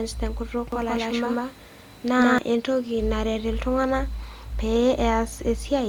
te enkutuk oo lashumba naa entoki naret iltung'ana pee eret esiai